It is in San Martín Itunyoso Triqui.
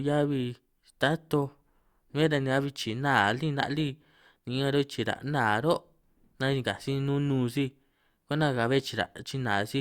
heabi ta toj, bé ta ni achii nna lí ni ñan na'hue chira' nna ro' nanikaj sij nunun sij, kwenta ka'hue chira' chinaj sij